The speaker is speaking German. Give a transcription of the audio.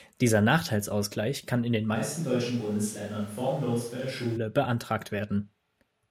Dieser Nachteilsausgleich kann in den meisten deutschen Bundesländern formlos bei der Schule beantragt werden.